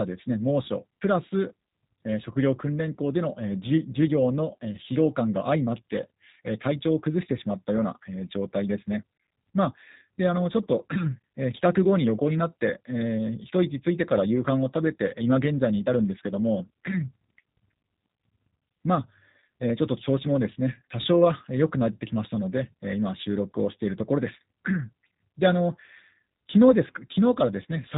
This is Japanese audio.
ですね、猛暑、プラスえ職業訓練校での、え授業の、え疲労感が相まって、え体調を崩してしまったような、え状態ですね。まあ、であのちょっと え帰宅後に横になって、えー、一息ついてから夕飯を食べて、今現在に至るんですけども、まあ、えー、ちょっと調子もですね、多少は良くなってきましたので、えー、今、収録をしているところです。で、あの、昨日です、昨日からですね、